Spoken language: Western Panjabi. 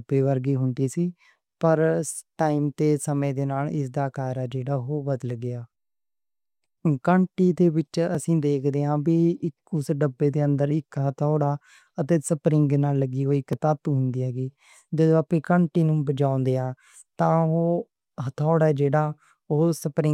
کنٹی دے وچ اسی دیکھدے ہاں بھی اس ڈبے دے اندر اک ہتھوڑا اتے سپرنگ نال لگی ہوئی پلیٹ ہوندی ہے۔ جدو اسی کنٹی نوں بجاؤن دے ہاں تاں اوہ ہتھوڑا جڑا اس سپرنگ